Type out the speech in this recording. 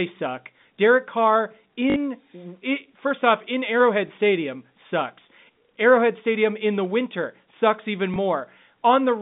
suck. Derek Carr in it, first off in Arrowhead Stadium sucks. Arrowhead Stadium in the winter sucks even more on the